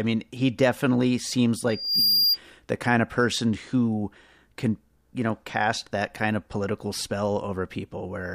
mean, he definitely seems like the the kind of person who can you know cast that kind of political spell over people where